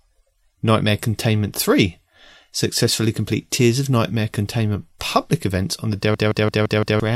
Nightmare Containment 3 successfully complete Tears of Nightmare Containment public events on the Derelict throughout